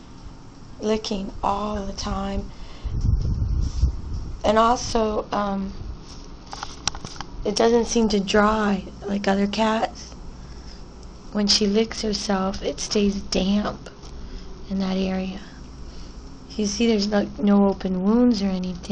licking all the time. And also, um, it doesn't seem to dry like other cats. When she licks herself, it stays damp in that area. You see there's like no open wounds or anything,